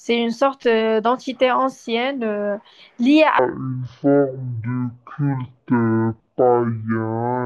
C'est une sorte euh, d'entité ancienne euh, liée à une forme de culte euh, païen,